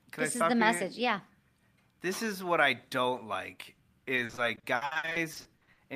Can this is the message. Yeah. This is what I don't like is like guys